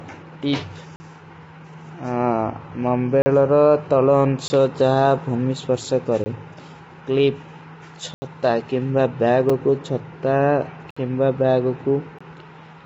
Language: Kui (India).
ବୈଗୋ କୂ, ଛତ୍ତା କେଂବା ବୈଗୋ କୂ